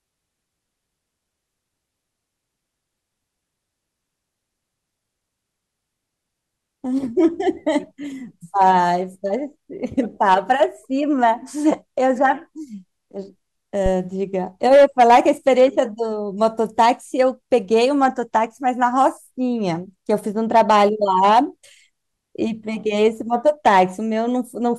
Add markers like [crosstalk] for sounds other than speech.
Vai, vai, [laughs] pá, pra cima. Eu já, eh, diga, eu ia falar que a experiência do mototáxi, eu peguei o mototáxi, mas na Rocinha, que eu fiz um trabalho lá e peguei esse mototáxi. O meu não, f- não